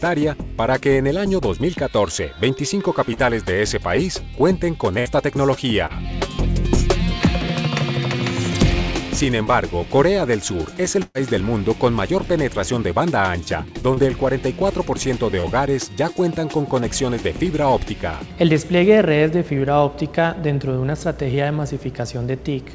para que en el año 2014 25 capitales de ese país cuenten con esta tecnología. Sin embargo, Corea del Sur es el país del mundo con mayor penetración de banda ancha, donde el 44% de hogares ya cuentan con conexiones de fibra óptica. El despliegue de redes de fibra óptica dentro de una estrategia de masificación de TIC